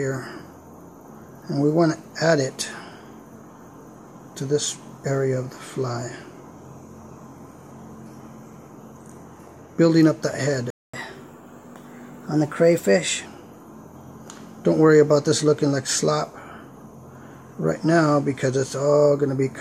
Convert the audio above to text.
here. And we want to add it to this area of the fly. Building up that head on the crayfish. Don't worry about this looking like slop right now because it's all going to be